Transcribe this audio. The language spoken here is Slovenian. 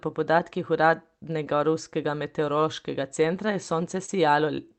po podatkih uradnega ruskega meteorološkega centra je sonce sijalo